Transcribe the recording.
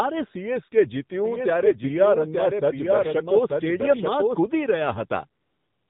જ્યારે સી.એસ.કે. જીત્યું ત્યારે પીળા રંગમાં સજ્જ દર્શકો સ્ટેડિયમમાં કૂદી રહ્યા હતા.